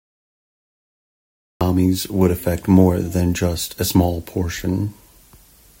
tsunamis would affect more than just a small portion.